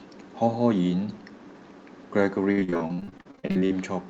Ho Ho Ying Gregory Yong and Lim Chor